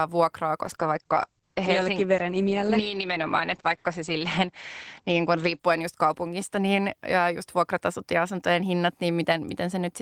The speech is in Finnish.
vuokraa, koska vaikka Helsingin Jollekin Niin nimenomaan, että vaikka se silleen, niin kuin riippuen just kaupungista, niin ja just vuokratasot ja asuntojen hinnat, niin miten, miten se nyt